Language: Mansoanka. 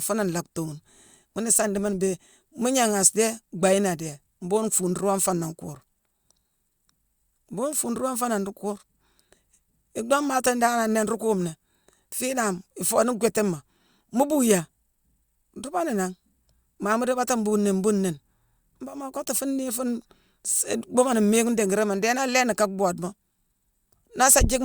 fuuna nlaa tuughune. Ghuna isa ndiimo mbéé: mu gnangh asuun adéé, bhaayine adéé, mbhuughune nfuune nruu wongfoone nruu wongfoone an kuur. Mbhuughune nfuune nruu wongfoonowu nruu kuur. Yéé dhoomaatoonowu danane nnéé nruu kuumni, fiinangh ifooni gwiitima. Mu buu yéé, nruumani nangh. Maa mu dii baata mbuu nééne mbuu nééne, mbon maa kottu fuune niir fuune-si-bhuumo ni mmiigh ndiigirima, ndééne alééni ka bhoodemoo. Naasa jiickmoo